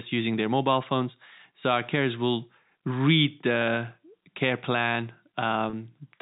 using their mobile phones. So our carers will read the care plan, um, the